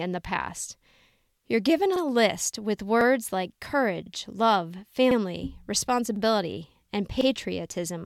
in the past. You're given a list with words like courage, love, family, responsibility, and patriotism